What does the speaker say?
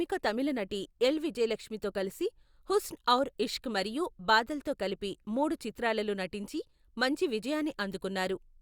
తమిళ నటి ఎల్. విజయలక్ష్మితో కలిసి హుస్న్ ఔర్ ఇష్క్ మరియు బాదల్తో కలిపి మూడు చిత్రాలలో నటించి మంచి విజయాన్ని అందుకున్నారు .